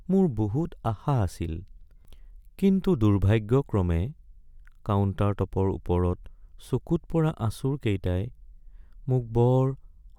মোৰ বহুত আশা আছিল, কিন্তু দুৰ্ভাগ্যক্ৰমে কাউণ্টাৰটপৰ ওপৰত চকুত পৰা আঁচোৰকেইটাই মোক বৰ